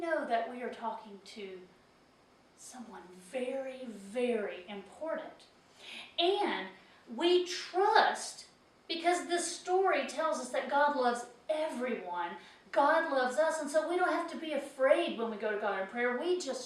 know that we are talking to someone very, very important. And we trust because this story tells us that God loves everyone. God loves us, and so we don't have to be afraid when we go to God in prayer. We just